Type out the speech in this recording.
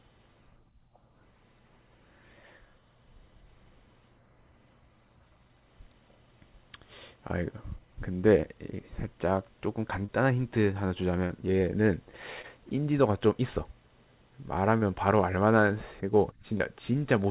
아이고. 근데 이 살짝 조금 간단한 힌트 하나 주자면, 얘는 인지도가 좀 있어. 말하면 바로 알만한 새고, 진짜, 진짜 못